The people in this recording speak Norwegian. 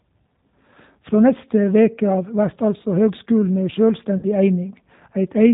Frå neste veke av vert altså høgskulen ei sjølvstendig eining, eit